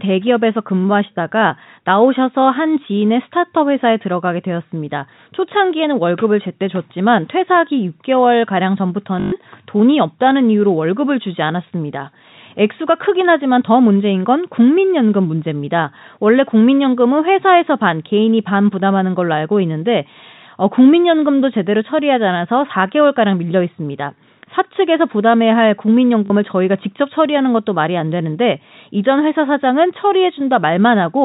대기업에서 근무하시다가 나오셔서 한 지인의 스타트업 회사에 들어가게 되었습니다. 초창기에는 월급을 제때 줬지만 퇴사하기 6개월 가량 전부터는 돈이 없다는 이유로 월급을 주지 않았습니다. 액수가 크긴 하지만 더 문제인 건 국민연금 문제입니다. 원래 국민연금은 회사에서 반, 개인이 반 부담하는 걸로 알고 있는데 어, 국민연금도 제대로 처리하지 않아서 4개월가량 밀려 있습니다. 사측에서 부담해야 할 국민연금을 저희가 직접 처리하는 것도 말이 안 되는데 이전 회사 사장은 처리해준다 말만 하고